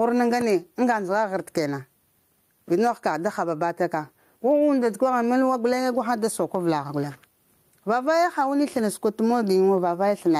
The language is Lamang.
hurna ŋgane ŋga ndəgha ghərd kena vita nogh ka de haba-ba ta ka, ko unda səkwa gha mulwa guleŋe gu ghaŋ da soko avəlagh guleŋ va vaye ha wani sləna t'mog yay, vavaye sləna